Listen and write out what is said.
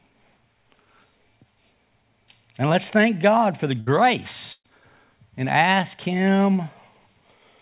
And let's thank God for the grace and ask Him